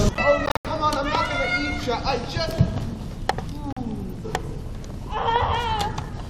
Oh, now come on, I'm not going to eat you. I just